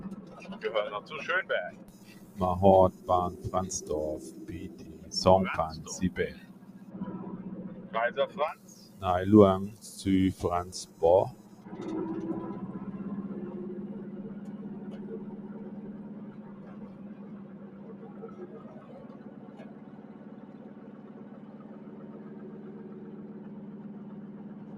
Gehört noch zu Schönberg. Mahortbahn Franzdorf, BT, Songpan, Sibe. Kaiser Franz. Nailuang, Sü Franz Bo.